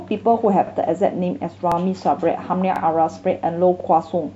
people who have the exact name as Ramli Sarip Hamed and Low Kway Song